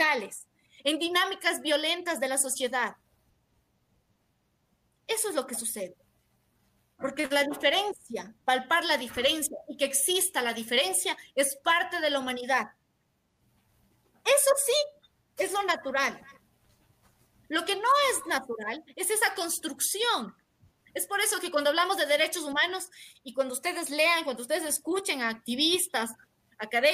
en dinámicas violentas de la sociedad. Eso es lo que sucede. Porque la diferencia, palpar la diferencia y que exista la diferencia es parte de la humanidad. Eso sí, es lo natural. Lo que no es natural es esa construcción es por eso que cuando hablamos de derechos humanos y cuando ustedes lean, cuando ustedes escuchen a activistas, académicos